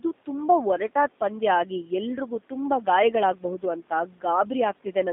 ಇದು ತುಂಬಾ ಒರಟಾದ್‌ ಪಂದ್ಯ ಆಗಿ ಎಲ್ರಿಗೂ ತುಂಬಾ ಗಾಯಗಳಾಗ್ಬಹುದು ಅಂತ ಗಾಬ್ರಿ ಆಗ್ತಿದೆ